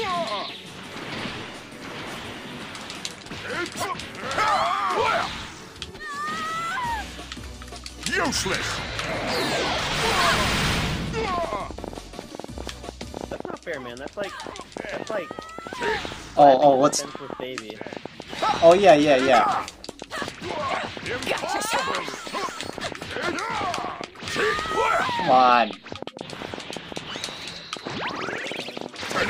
Useless! That's not fair, man. That's like... That's like... Oh, oh, what's... Baby. Oh, yeah, yeah, yeah. Come on. Turn